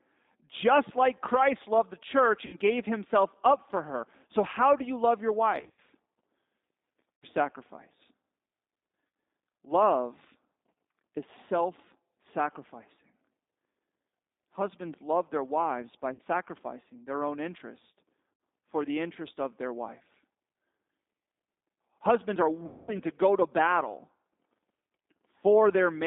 just like Christ loved the church gave himself up for her. So, how do you love your wife? sacrifice. Love is self sacrificing. Husbands love their wives by sacrificing their own interest for the interest of their wife. Husbands are willing to go to battle for their